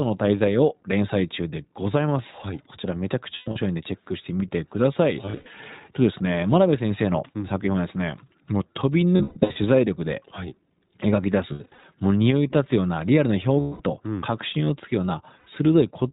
の滞在を連載中でございます、はい、こちらめちゃくちゃ面白いんでチェックしてみてください、はい、とですね真鍋先生の作品はですね、うん、もう飛び抜けた取材力で描き出す、もう匂い立つようなリアルな表と確信をつくような鋭い言